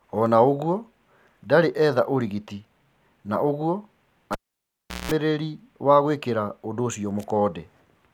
Ona ũgũo, ndarĩ etha ũrigiti na ũgûo murũgamiriri wa kuhakikisha ũndu ũcio